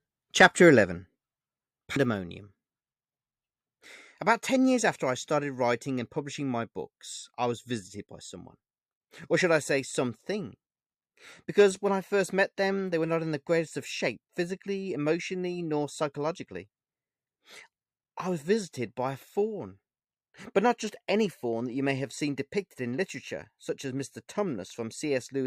Chapter 11 Pandemonium. About 10 years after I started writing and publishing my books, I was visited by someone. Or should I say, something? Because when I first met them, they were not in the greatest of shape, physically, emotionally, nor psychologically. I was visited by a faun. But not just any faun that you may have seen depicted in literature, such as Mr. Tumnus from C.S.